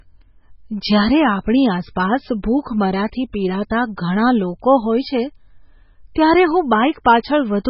જ્યારે આપણી આસપાસ ભૂખમરાથી પીડાતા ઘણા લોકો હોય છે ત્યારે હું બાઈક પાછળ વધુ